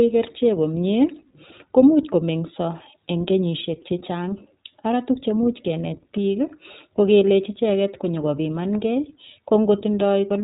kerchek komyee komuch komengiso eng kenyishek chechang ara tukche muuch kenet piik ko kelechi icheket konyikopimangei kongotindoi